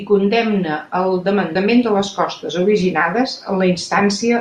I condemne el demandat pagament de les costes originades en la instància